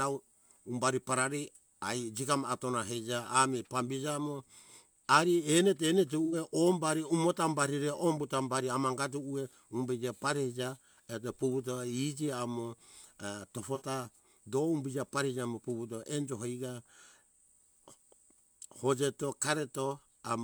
nau umbari parari ai jigama atona eiza ami pambiza mo ari enet - enet uwe ombari umo tambarire ombu tambari amangato uwe umbo ija pare eija eto puvuto iji amo err tofo ta do umbija parijamo puvuto enjo hoiga ojeto kareto amo